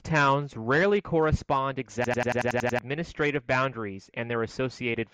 towns rarely correspond exactly administrative boundaries and their associated